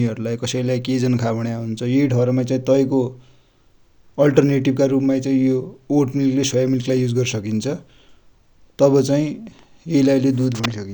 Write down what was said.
हरु लाइ कसै लाइ केइ जन्खा भनेको हुन्छ, यै ठउर माइ तै को अल्टरनेटिभ का रुप माइ चाइ ओट मिल्क र सोया मिल्क लाइ प्रयोग गर सकिन्छ, तब चाइ यै लाइ ले दुध भनि